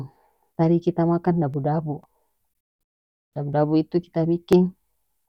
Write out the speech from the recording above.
tadi kita makang dabu dabu dabu dabu itu kita biking